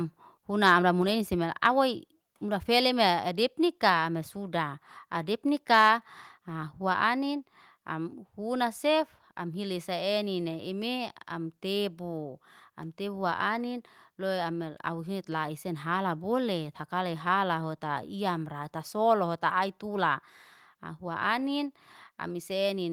huna amra munenisemele. Awoy munafeleme adepnika amesuda. Adepnika, ha hua anin, am huna sef, am hilise enine. Eme am tebu. Am tebu hua anin, leu awehitlaisa en hala bole. Takale hala hota iymra. Ta solo hota aitula. Hua anin, am ise enine